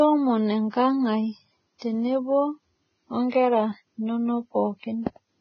Aitoomono enkang' ai tenebo onkera inono pooki.